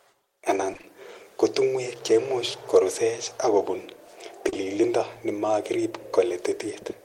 ana ko tung'wek che imuch korusech akopun tililindo ne makirip kolititit.